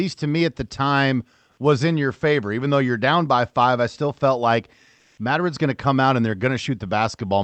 least to me at the time, was in your favor. Even though you're down by five, I still felt like Madrid's going to come out and they're going to shoot the basketball